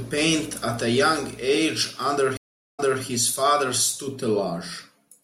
paint at a young age under his father's tutelage.